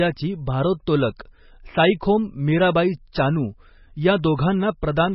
दर्जाची भारोत्तोलक साईखोम मीराबाई चानू या दोघांना प्रदान